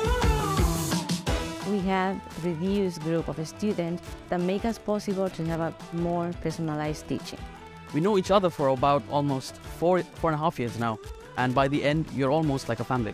We have reduced group of students that make us possible to have a more personalized teaching. We know each other for about almost four, four and a half years now, and by the end, you're almost like a family